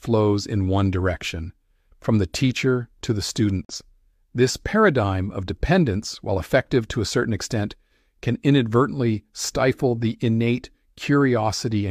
flows in one direction, from the teacher to the students. This paradigm of dependence, while effective to a certain extent, can inadvertently stifle the innate curiosity